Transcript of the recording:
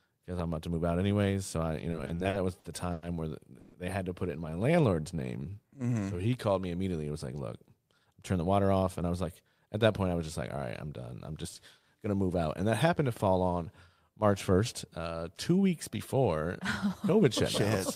because I'm about to move out anyways. So I, you know, and that was the time where the, they had to put it in my landlord's name. Mm-hmm. So he called me immediately. It was like, look, turn the water off. And I was like, at that point, I was just like, all right, I'm done. I'm just going to move out. And that happened to fall on March 1st, uh, two weeks before COVID shut down. Shit,